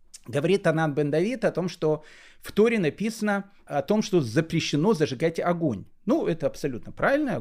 Говорит Анан бен Давид о том, что в Торе написано о том, что запрещено зажигать огонь. Ну, это абсолютно правильно,